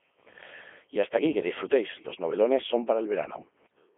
Y hasta aquí, que disfrutéis, los novelones son para el verano.